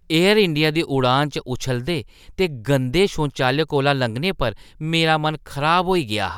air India दी उड़ान च उच्छलदे ते गंदे शौचालय कोला लंघने पर मेरा मन खराब होई गेआ